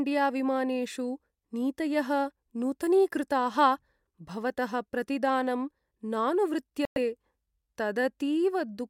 इण्डियाविमानेषु नीतयः नूतनीकृताः, भवतः प्रतिदानम् नानुवृत्यते, तदतीव